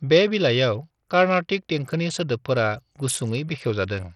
बे बिलाइयाव कार्नाटिक देंखोनि सोदोबफोरा गुसुङै बेखेवजादों।